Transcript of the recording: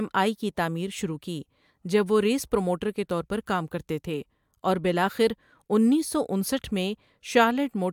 آئی کی تعمیر شروع کی جب وہ ریس پروموٹر کے طور پر کام کرتے تھے اور بالآخر انیس سو انسٹھ میں شارلٹ